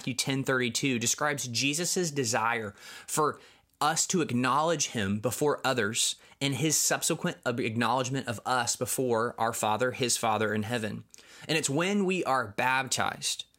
10 32, describes Jesus' desire for us to acknowledge him before others and his subsequent acknowledgement of us before our Father, his Father in heaven. And it's when we are baptized,